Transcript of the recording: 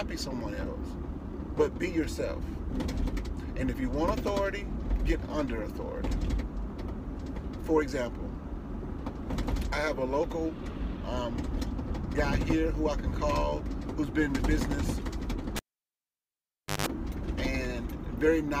someone else, but be yourself. And if you want authority, get under authority. For example, I have a local um, guy here who I can call who's been in the business and very